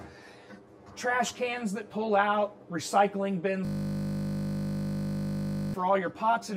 trash cans that pull out, recycling bins for all your pots